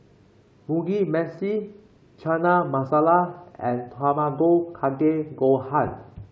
Mugi Meshi Chana Masala and Tamago Kake Gohan